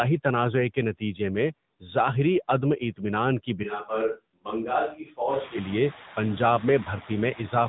تنازعہ کے نتیجے میں ظاہری عدم اطمینان کی بنا پر بنگال کی فوج کے لیے پنجاب میں بھرتی میں اضافہ